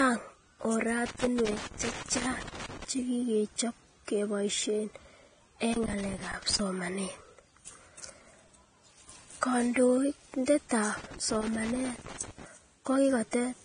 Chang oratinwek chechang chekikochop keboisien en ng'alek ab somanet, kondoindet ab somanet ko kikotet